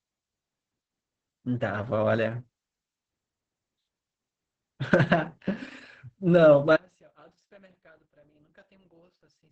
Dava, olha. Não, mas